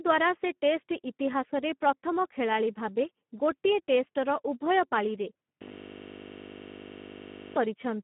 ଏହାଦ୍ୱାରା ସେ ଟେଷ୍ଟ ଇତିହାସରେ ପ୍ରଥମ ଖେଳାଳି ଭାବେ ଗୋଟିଏ ଟେଷ୍ଟର ଉଭୟ ପାଳିରେ କରିଛନ୍ତି